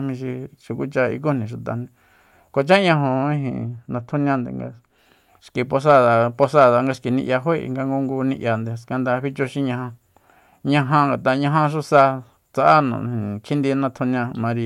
xukucha ikujni xutajni kuacha 'ñaju ijin natjuniande nga xki posada- posada xki ni'ya fae nga ngungu ni'yande skanda nga fichu xi ñaja ñaja ngat'a naja xu sa tsa'a kjindi natjunia mariya